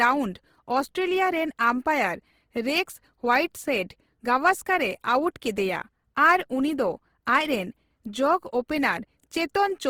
ground Australia ᱨᱮᱱ umpire Rex Whitehead Gavaskar ᱮ out ᱠᱤᱫᱤᱭᱟ ᱟᱨ ᱩᱱᱤ ᱫᱚ ᱟᱡ ᱨᱮᱱ ᱡᱚᱜᱚᱼᱳᱯᱮᱱᱟᱨ ᱪᱮᱛᱚᱱ